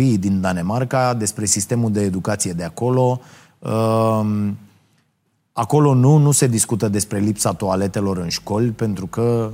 din Danemarca, despre sistemul de educație de acolo, uh, Ehm, acolo nu, nu se discută despre lipsa toaletelor în școli, pentru că,